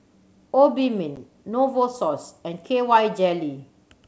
Obimin Novosource and K Y Jelly